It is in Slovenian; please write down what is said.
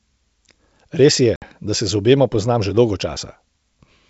Res je, da se z obema poznam že dolgo časa.